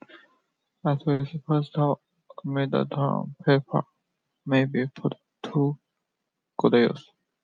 As with pastel, a mid-toned paper may be put to good use.